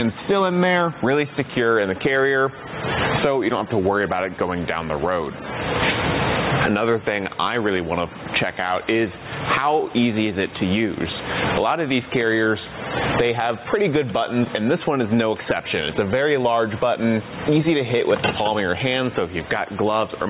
still in there, really secure in the carrier, so you don't have to worry about it going down the road. Another thing I really want to check out is how easy is it to use. A lot of these carriers, they have pretty good buttons, and this one is no exception. It's a very large button, easy to hit with the palm of your hand, so if you've got gloves or